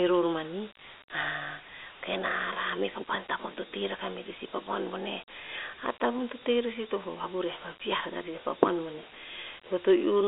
meh ror mani. ken hara meh papan tavon to teh rakah mereh sih pa von boneh. A tavon to tereh sih, to vavuriah vaviah rakah rer pa von boneh. Eo to iuh